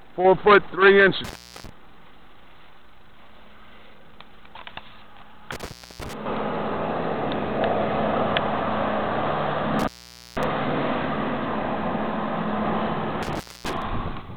Four foot three inches.